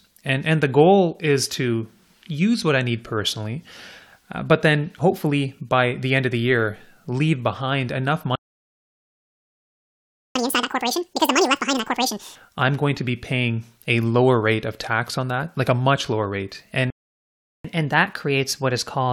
And, and the goal is to use what I need personally, uh, but then hopefully by the end of the year, leave behind enough money inside that corporation because the money left behind in that corporation, I'm going to be paying a lower rate of tax on that, like a much lower rate. And and that creates what is called